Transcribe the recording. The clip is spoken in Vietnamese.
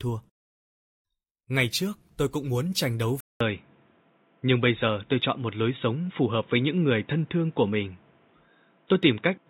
thua. Ngày trước tôi cũng muốn tranh đấu với đời, nhưng bây giờ tôi chọn một lối sống phù hợp với những người thân thương của mình Tôi tìm cách